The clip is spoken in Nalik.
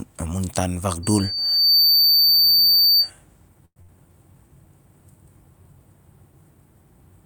amun tan vagdul ma ga na